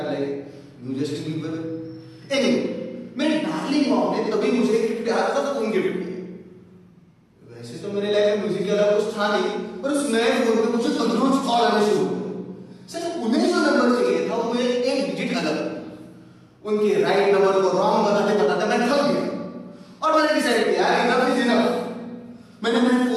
यार like new Justin Bieber एनी मेरे डार्लिंग मॉम ने तभी मुझे एक प्यार सा फोन गिफ्ट किया वैसे तो मेरे लाइफ में म्यूजिक के अलावा कुछ था नहीं और उस नए फोन पे मुझे अननोन कॉल आने शुरू हो गए सर उन्हें जो नंबर चाहिए था उनमें एक डिजिट अलग था उनके राइट नंबर को रॉन्ग बताते बताते मैं थक गया और मैंने डिसाइड किया यार इनफ इज इनफ मैंने मैं